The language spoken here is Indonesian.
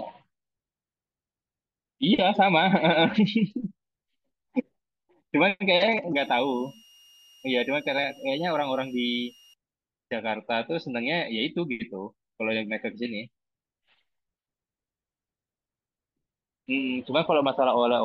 Iya, sama. Cuman kayaknya nggak tahu. Iya, cuman kayak- kayaknya orang-orang di Jakarta tuh senangnya ya itu gitu. Kalau yang mereka ke sini. Mm, cuman kalau masalah